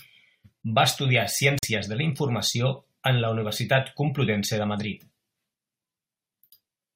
Va estudiar Ciències de la Informació en la Universitat Complutense de Madrid.